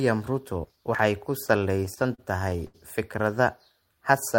William Ruto waxay ku salaysan tahay fikradda "Hustler